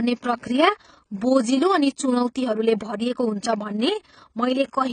गर्ने प्रक्रिया बोझिलो अनि चुनौतीहरूले भरिएको हुन्छ भन्ने मैले